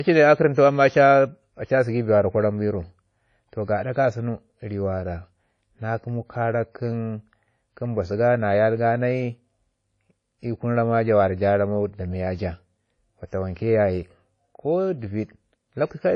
ci dai a kərəm tu amman a zəgi bee kwa rama bi ro. To gaɗa ka sunu ri wara na kəmu karak kən kə mbasu ga na yal ganai i kun miya ja fatawanke ya ye. Ko dəvid l-